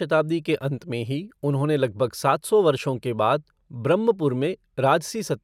शताब्दी के अंत में ही उन्होंने लगभग सात सौ वर्षों के बाद ब्रह्मपुर में राजसी सत्ता